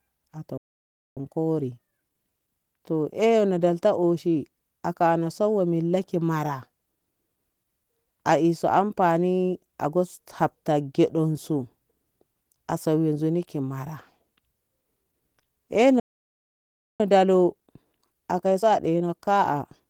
a tam kori to ai na dalta oshi a kano sauwo milla ke mara a iso amfani agos hafta geɗensu a sauwe nzuni ki mara e ndalu a ka so a ɗeno ka'a